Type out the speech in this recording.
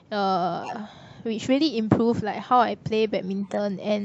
uh which really improve like how I play badminton and